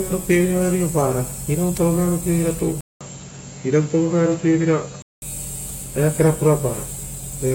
vearo pievira ora reopara iravuta po vearo pievira toupa oo eakero purapao